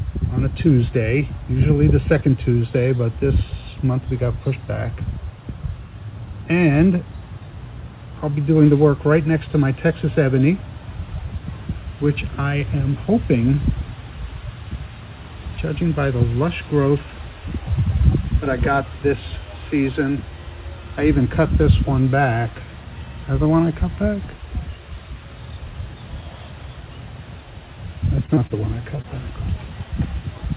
a Tuesday, usually the second Tuesday, but this month we got pushed back. And I'll be doing the work right next to my Texas Ebony, which I am hoping, judging by the lush growth that I got this season, I even cut this one back. Another one I cut back? That's not the one I cut back